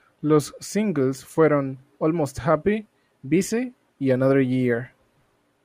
Los singles fueron "Almost Happy", "Busy" y "Another Year".